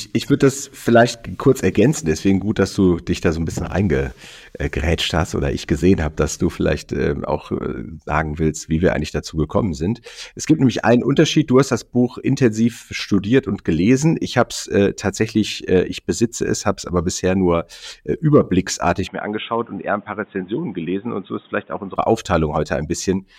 ich würde das vielleicht kurz ergänzen. Deswegen gut, dass du dich da so ein bisschen reingerätscht hast oder ich gesehen habe, dass du vielleicht ähm, äh, auch sagen willst, wie wir eigentlich dazu gekommen sind. Es gibt nämlich einen Unterschied. Du hast das Buch intensiv studiert und gelesen. Ich habe es äh, tatsächlich, äh, ich besitze es, habe es aber bisher nur äh, überblicksartig mir angeschaut und eher ein paar Rezensionen gelesen. Und so ist vielleicht auch unsere Aufteilung heute ein bisschen